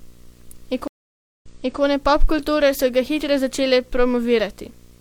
Ikone popkulture so ga hitro začele promovirati.